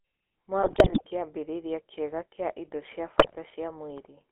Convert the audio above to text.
Mwanga nĩ kĩambĩrĩria kĩega kĩa indo cia bata cia mwĩrĩ